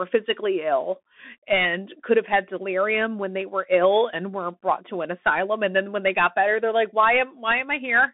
physically ill and could have had delirium when they were ill and were brought to an asylum. And then when they got better, they're like, why am, why am I here?